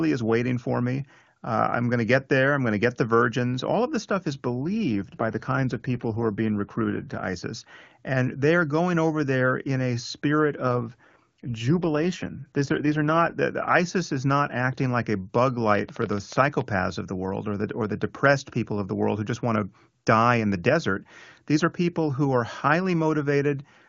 is waiting for me. Uh, I'm going to get there. I'm going to get the virgins. All of this stuff is believed by the kinds of people who are being recruited to ISIS. And they are going over there in a spirit of jubilation. These are these are not the, the ISIS is not acting like a bug light for the psychopaths of the world or the or the depressed people of the world who just want to die in the desert. These are people who are highly motivated.